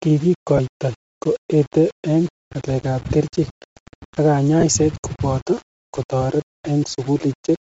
kikoitoi ko ete ing ngalekap kerchek ak kanyaist kopoto kotoret ong sukulichek